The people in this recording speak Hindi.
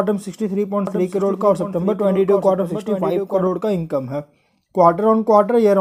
क्वार्टर में 63.3 करोड़ का और सितंबर 22 क्वार्टर 65 करोड़ का इनकम है क्वार्टर ऑन क्वार्टर ईयर